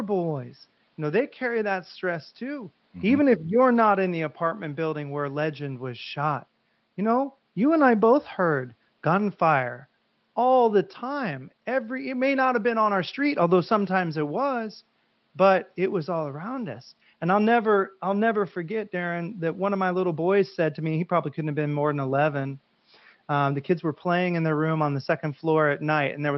boys, you know, they carry that stress too. Mm-hmm. Even if you're not in the apartment building where legend was shot, you know, you and I both heard gunfire all the time. Every it may not have been on our street, although sometimes it was, but it was all around us. And I'll never I'll never forget Darron that one of my little boys said to me, he probably couldn't have been more than 11. Um, the kids were playing in their room on the second floor at night and there was